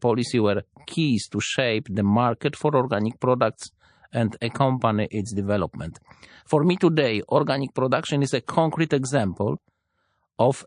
Policy were keys to shape the market for organic products and accompany its development. For me today, organic production is a concrete example of